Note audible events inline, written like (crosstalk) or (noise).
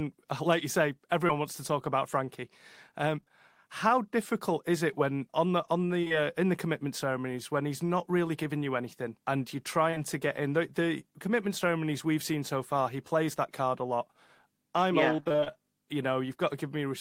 (laughs) like you say, everyone wants to talk about Frankie. Um, how difficult is it when on the on the uh, in the commitment ceremonies when he's not really giving you anything and you're trying to get in the, the commitment ceremonies we've seen so far? He plays that card a lot. I'm yeah. older, you know. You've got to give me